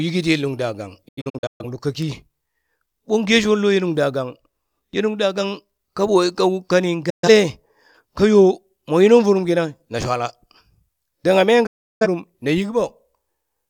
yiki te ye nuŋ dagang ye nuŋ dagang luk kaki ɓon gesho loye nung dagang ye nung dagang kaɓo ka we kanin gale kayo mowi nung vurum kina na swala dangha me vurum na yikɓo